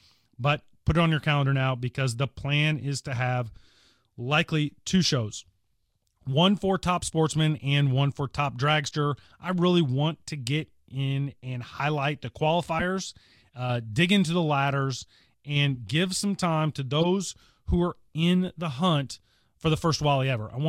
but put it on your calendar now because the plan is to have likely two shows one for top sportsman and one for top dragster. I really want to get in and highlight the qualifiers, uh, dig into the ladders, and give some time to those who are in the hunt for the first Wally ever. I want